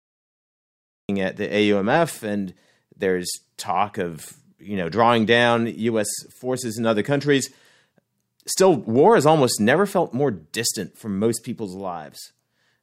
looking at the AUMF, and there's talk of you know drawing down U.S. forces in other countries. Still, war has almost never felt more distant from most people's lives.